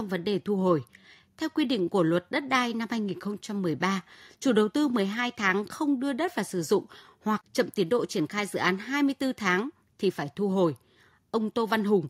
vấn đề thu hồi. Theo quy định của luật đất đai năm 2013, chủ đầu tư 12 tháng không đưa đất vào sử dụng hoặc chậm tiến độ triển khai dự án 24 tháng thì phải thu hồi. Ông Tô Văn Hùng,